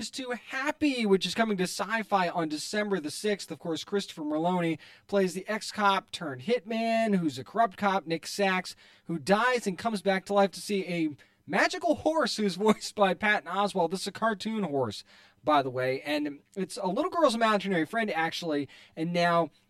to Happy, which is coming to sci fi on December the 6th. Of course, Christopher Meloni plays the ex cop turned hitman who's a corrupt cop, Nick Sax, who dies and comes back to life to see a magical horse who's voiced by Patton Oswalt. This is a cartoon horse, by the way, and it's a little girl's imaginary friend actually, and now